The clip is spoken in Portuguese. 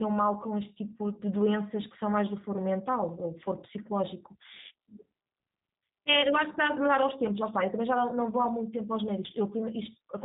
mal com este tipo de doenças que são mais do foro mental ou foro psicológico. É, eu acho que está a mudar aos tempos, lá está. Eu também já não, não vou há muito tempo aos médicos. Eu, prime- isto